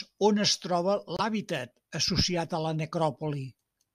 on es troba l’hàbitat associat a la necròpoli.